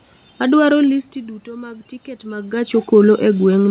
Adwaro listii duto mag tiket mag gach okolo e gweng'ni